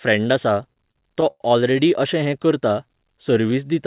friend आसा, तो already अशें हे करता, सर्विस दिता,